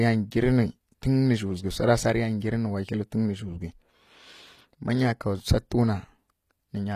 ya ndarǝ nggyirǝ nǝ tun nǝ zhi zughǝ, swara sa rǝ ya nggyirǝ nǝ wahilǝ tun nǝ zhi zughǝ. Má nya kaw tswa tǝwu na nǝ nya